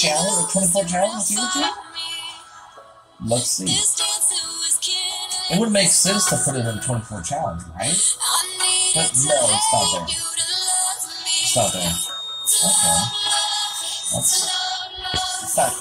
challenge, a 24 challenge you would Let's see. It would make sense to put it in 24 challenge, right? But no, it's not there. It's not there. Okay. That's, that's not